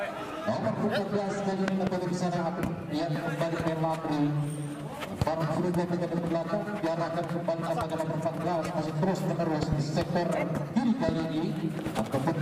nomor 14 kali ini kepada di sana yang kembali memang Orang Surabaya kita berlaku diarahkan kembali kepada tempat gelas masih terus menerus di sektor kiri kali ini ataupun